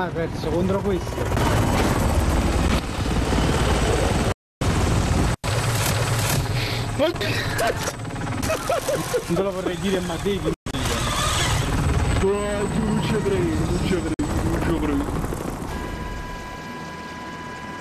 ho perso contro questo non te lo vorrei dire ma devi morire Oh, tu non ci avrei, non ci avrei, non ci avrei.